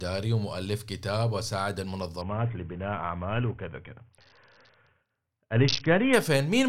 إداري ومؤلف كتاب وساعد المنظمات لبناء أعمال وكذا كذا الإشكالية فين؟ مين